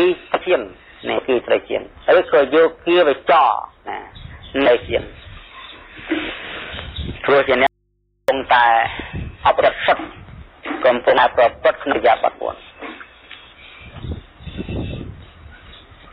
ីជាងនេះគឺត្រូវជាងហើយគឺយោគីវិចរណានៃជាតិព្រោះជាអ្ុងតែអបរិសុទ្ធកំពុងតែប្រព្រឹត្តក្នុងយាបតពួន